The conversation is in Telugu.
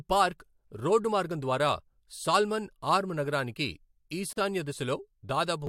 పార్క్ రోడ్డు మార్గం ద్వారా సాల్మన్ ఆర్మ్ నగరానికి ఈశాన్య దిశలో దాదాపు